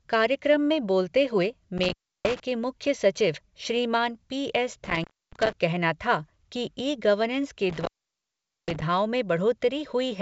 कार्यक्रम में बोलते हुए के मुख्य सचिव श्रीमान पीएस कहना था कि ई गवर्नेंस के सुविधाओं में बढ़ोतरी हुई